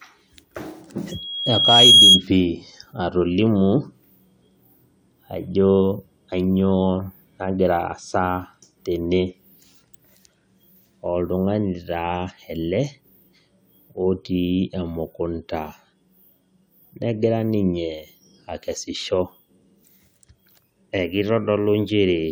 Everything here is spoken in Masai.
Ekaidim pi atolimu ajo kanyioo nagira aasa tene oltung'ani taa elee otii emukunta nagira ninye akeshisho eiketodolu inchere